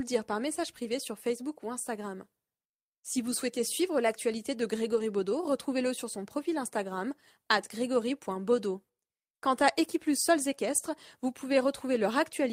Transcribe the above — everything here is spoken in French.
le dire par message privé sur Facebook ou Instagram. Si vous souhaitez suivre l'actualité de Grégory Baudot, retrouvez-le sur son profil Instagram, at Quant à Equiplus Sols Équestres, vous pouvez retrouver leur actualité